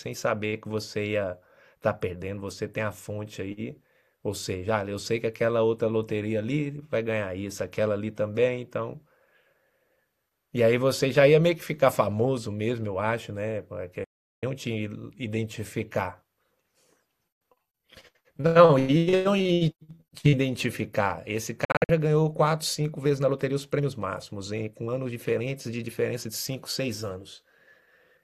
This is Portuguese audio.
sem saber que você ia estar perdendo, você tem a fonte aí, ou seja, ah, eu sei que aquela outra loteria ali vai ganhar isso, aquela ali também, então. E aí você já ia meio que ficar famoso mesmo, eu acho, né? Porque iam te identificar. Não, iam e te identificar. Esse cara já ganhou quatro, cinco vezes na loteria os prêmios máximos, em, com anos diferentes, de diferença de cinco, seis anos.